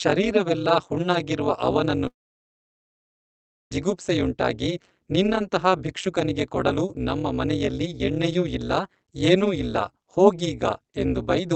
ಶರೀರವೆಲ್ಲಾ ಹುಣ್ಣಾಗಿರುವ ಅವನನ್ನು ಜಿಗುಪ್ಸೆಯುಂಟಾಗಿ ನಿನ್ನಂತಹ ಭಿಕ್ಷುಕನಿಗೆ ಕೊಡಲು ನಮ್ಮ ಮನೆಯಲ್ಲಿ ಎಣ್ಣೆಯೂ ಇಲ್ಲ ಏನೂ ಇಲ್ಲ ಹೋಗೀಗ ಎಂದು ಬೈದು